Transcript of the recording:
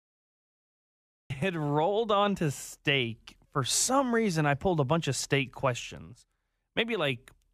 had rolled on to steak. For some reason, I pulled a bunch of steak questions, maybe like,